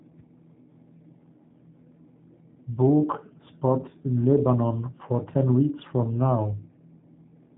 book spot in Lebanon for ten weeks from now